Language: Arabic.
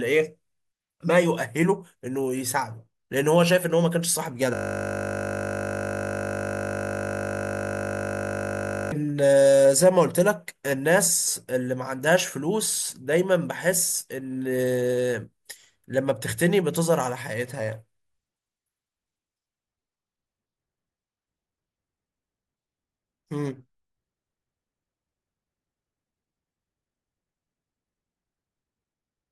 الايه ما يؤهله انه يساعده لان هو شايف ان هو ما كانش صاحب جدع لكن آه، زي ما قلت لك الناس اللي ما عندهاش فلوس دايما بحس ان آه، لما بتغتني بتظهر على حقيقتها يعني امم